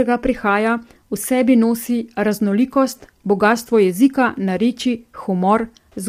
prihaja, v sebi nosi raznolikost, bogastvo jezika, narečij, humor,